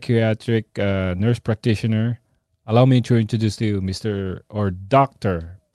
psychiatric uh, nurse practitioner. Allow me to introduce to you Mr. or Dr.